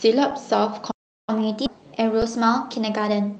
Siglap South Community and Rosemount Kindergarten